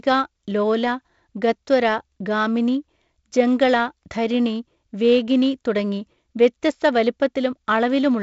ലോല, ഗത്വര, ഗാമിനി, ജങ്കള, ധരിണി, വേഗിനി തുടങ്ങി വ്യത്യസ്ത വലിപ്പത്തിലും അളവിലുമുള്ള